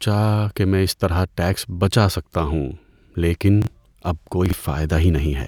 کہ میں اس طرح ٹیکس بچا سکتا ہوں، لیکن اب کوئی فائدہ ہی نہیں ہے۔